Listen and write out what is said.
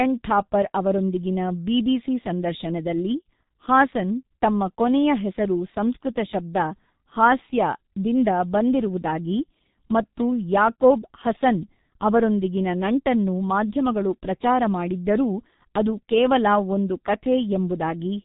ಥಾಪರ್ ಅವರೊಂದಿಗಿನ ಬಿಬಿಸಿ ಸಂದರ್ಶನದಲ್ಲಿ, ಹಾಸನ್ ತಮ್ಮ ಕೊನೆಯ ಹೆಸರು ಸಂಸ್ಕೃತ ಶಬ್ದ ʼಹಾಸ್ಯʼದಿಂದ ಬಂದಿರುವುದಾಗಿ ಮತ್ತು ಯಾಕೋಬ್ ಹಸನ್ ಅವರೊಂದಿಗಿನ ನಂಟನ್ನು ಮಾಧ್ಯಮಗಳು ಪ್ರಚಾರ ಮಾಡಿದ್ದರೂ ಅದು ಕೇವಲ ʼಒಂದು ಕಥೆʼ ಎಂಬುದಾಗಿ